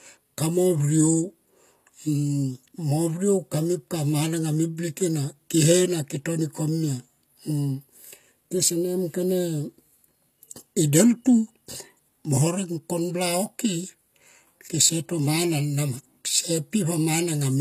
kamo vrou, mo vriou kamep ka mana anga me blik ena kene na ketoni komia. Kesene mung kone i deltu mo horek ning kon bla oke kese to mana nama kese pi va mana anga